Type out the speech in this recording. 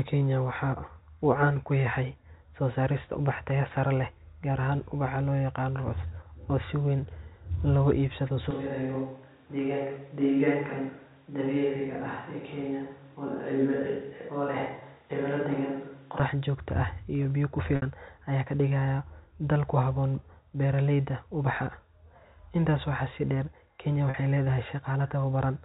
Kenya waxa uu caan ku yahay soo saarista ubax tayo sare leh, gaar ahaan ubaxa loo yaqaan rose, oo si weyn looga iibsado suuqyada Yurub. Deegaanka dabiiciga ah ee Kenya, oo leh cimilo deggan, qorrax joogto ah, iyo biyo ku filan, ayaa ka dhigay dal ku habboon beeralayda ubaxa. Intaas waxaa sii dheer, Kenya waxay leedahay shaqaale tababaran,